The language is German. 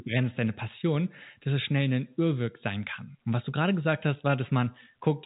brennst, deine Passion, dass es schnell ein Irrwirk sein kann. Und was du gerade gesagt hast, war, dass man guckt,